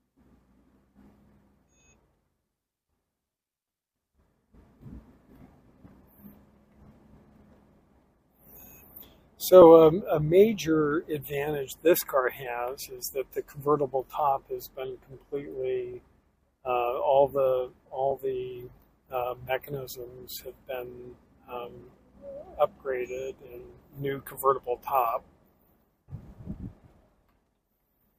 So um, a major advantage this car has is that the convertible top has been completely, uh, all the all the uh, mechanisms have been um, upgraded and new convertible top.